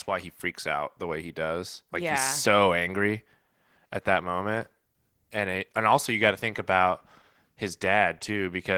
why he freaks out the way he does. Like yeah. he's so angry at that moment, and it, and also you got to think about his dad too, because